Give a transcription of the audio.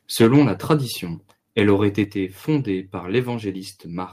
Selon la tradition, elle aurait été fondée par l'évangéliste